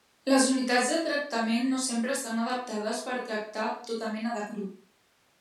Les unitats de tractament no sempre estan adaptades per tractar tota mena de cru.